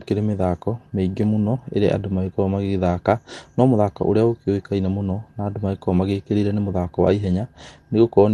nĩgũkĩrĩ mĩthako mĩingĩ mũno ĩrĩa andũ magĩkoragwo magĩthaka no mũthako ũríĩ ũkĩũĩkaine mũno na andũ magĩkoragwo magĩkĩrĩire nĩ mũthako wa ihenya nĩgũkorwo